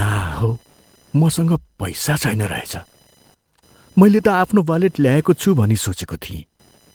हौ! मसँग पैसा छैन रहेछ, मैले त आफ्नो वालेट ल्याएको छु भनी सोचेको थिएँ।